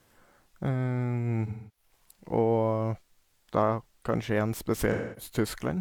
Og da kanskje igjen spesielt Øst-Tyskland.